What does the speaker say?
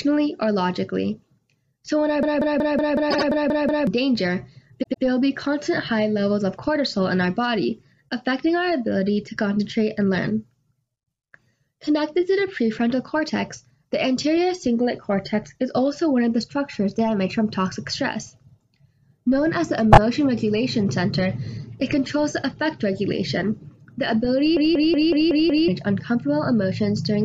rationally or logically. So, when our danger, there will be constant high levels of cortisol in our body, affecting our ability to concentrate and learn. Connected to the prefrontal cortex, the anterior cingulate cortex is also one of the structures damaged from toxic stress. Known as the emotion regulation center, it controls the affect regulation, the ability manage uncomfortable emotions during